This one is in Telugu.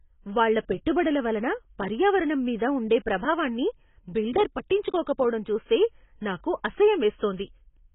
వాళ్ళ పెట్టుబడుల వలన పర్యావరణం మీద ఉండే ప్రభావాన్ని బిల్డర్ పట్టించుకోకపోవడం చూస్తే నాకు అసహ్యమేస్తోంది.